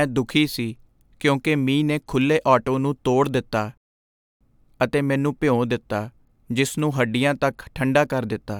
ਦੁੱਖੀ ਸੀ ਕਿਉਂਕਿ ਮੀਂਹ ਨੇ ਖੁੱਲ੍ਹੇ ਆਟੋ ਨੂੰ ਤੋੜ ਦਿੱਤਾ ਅਤੇ ਮੈਨੂੰ ਭਿਉਂ ਦਿੱਤਾ ਜਿਸ ਨੂੰ ਹੱਡੀਆਂ ਤੱਕ ਠੰਡਾ ਕਰ ਦਿੱਤਾ।